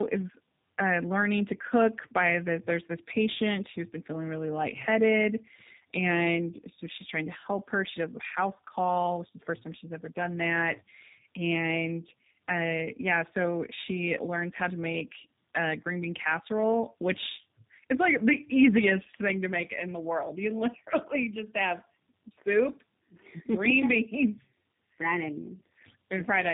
is uh, learning to cook by the, there's this patient who's been feeling really lightheaded. And so she's trying to help her. She does the house call, which is the first time she's ever done that. And uh, yeah, so she learns how to make uh, green bean casserole, which is like the easiest thing to make in the world. You literally just have soup, green beans, fried onions, and fried